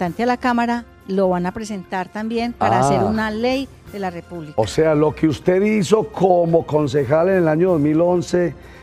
a la Cámara, lo van a presentar también para hacer ah. una ley de la República. O sea, lo que usted hizo como concejal en el año 2011,